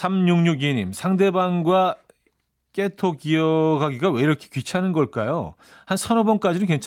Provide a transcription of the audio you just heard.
3662님, 상대방과 깨톡 기어가기가왜 이렇게 귀찮은 걸까요? 한 서너 번까지는